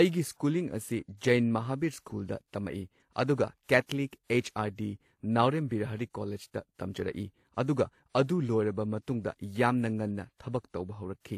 ꯑꯩꯒꯤ ꯁ꯭ꯀꯨꯂꯤꯡ ꯑꯁꯤ ꯖꯦꯟ ꯃꯍꯥꯚꯤꯔ ꯁ꯭ꯀꯨꯜꯗ ꯇꯃꯛꯏ ꯑꯗꯨꯒ Catholic H R D Naorem Birahari ꯀꯣꯂꯦꯖꯇ ꯇꯝꯖꯔꯛꯏ ꯑꯗꯨꯒ ꯑꯗꯨ ꯂꯣꯏꯔꯕ ꯃꯇꯨꯡꯗ ꯌꯥꯝꯅ ꯉꯟꯅ ꯊꯕꯛ ꯇꯧꯕ ꯍꯧꯔꯛꯈꯤ꯫